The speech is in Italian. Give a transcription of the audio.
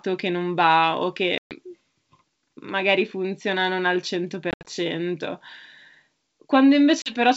che non va o che magari funziona non al 100%. Quando invece però